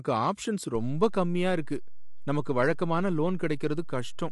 Options ரொம்ப கம்மியா இருக்கு! நமக்கு வழக்கமான லோன் கிடைக்குறது கஷ்டம்.